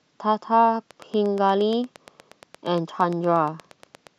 Tata Pingali and Chandra